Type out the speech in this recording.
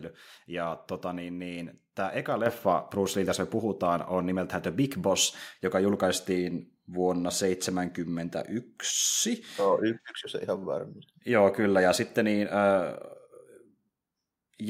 Ja tota niin, niin tämä eka leffa Bruce Lee, tässä me puhutaan, on nimeltään The Big Boss, joka julkaistiin vuonna 1971. Joo, no, yksi, jos ei ihan varma. Joo, kyllä. Ja sitten niin, äh,